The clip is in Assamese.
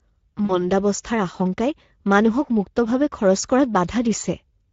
মন্দাৱস্থাৰ আশংকাই মানুহক মুক্তভাৱে খৰচ কৰাত বাধা দিছে